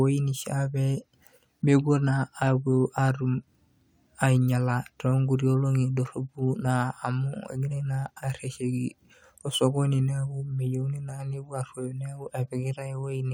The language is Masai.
eweji nishaa kepuo naa aingialaa tongolongi, amu egirai naa areshoki osokoni neeku meyieuni naa eweji